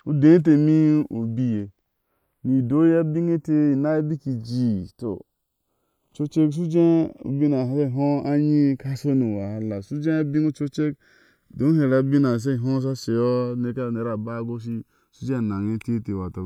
udee téé mi ubiye ni idoo abgete inai ijii toh ocucek ushu je ubiŋ e hoo a nyi aka shonu u wahala ushu jeeh abin ochochek don here abin she hoo asheyo aneke anera ba a gashi ushi véé a naŋ eti eteh ba